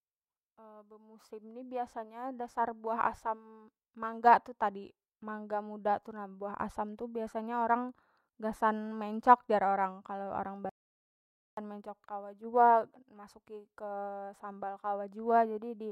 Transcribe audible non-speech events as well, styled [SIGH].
[HESITATION] bemusim ni biasanya dasar buah asam mangga tu tadi mangga muda tu nah buah asam tu biasanya orang gasan mencok jar orang kalo orang gasan mencok kawa jua masuki ke sambal kawa jua jadi di-